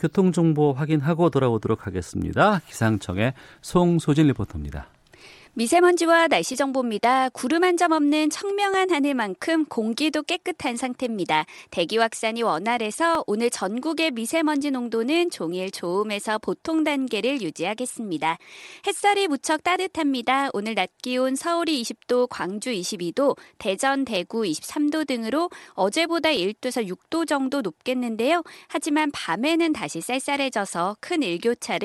교통정보 확인하고 돌아오도록 하겠습니다. 기상청의 송소진 리포터입니다. 미세먼지와 날씨 정보입니다. 구름 한 점 없는 청명한 하늘만큼 공기도 깨끗한 상태입니다. 대기 확산이 원활해서 오늘 전국의 미세먼지 농도는 종일 좋음에서 보통 단계를 유지하겠습니다. 햇살이 무척 따뜻합니다. 오늘 낮 기온 서울이 20도, 광주 22도, 대전, 대구 23도 등으로 어제보다 1도에서 6도 정도 높겠는데요. 하지만 밤에는 다시 쌀쌀해져서 큰 일교차를